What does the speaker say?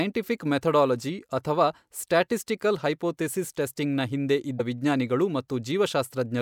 scientific methodology ಅಥವಾ statistical hypothesis testing ನ ಹಿಂದೆ ಇದ್ದ ವಿಜ್ಞಾನಿಗಳು ಮತ್ತು ಜೀವಶಾಸ್ತ್ರಜ್ಞರು